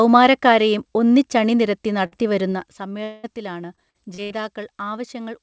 കൗമാരക്കാരെയും ഒന്നിച്ചണി നിരത്തി നടത്തി വരുന്ന സമ്മേളനത്തിലാണ് ജേതാക്കൾ ആവശ്യങ്ങൾ